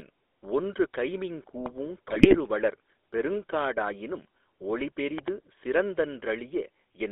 ஒன்று கைம்மிகூஉங்களிறுவளர் பெருங்காடாயினும் ஒளிபெரிது சிறந்தன்றளிய